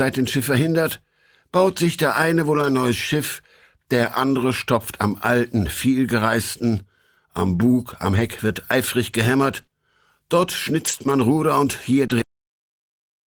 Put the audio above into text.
den Schiff verhindert, baut sich der eine wohl ein neues Schiff, der andere stopft am alten, vielgereisten, am Bug, am Heck wird eifrig gehämmert, dort schnitzt man Ruder und hier dreht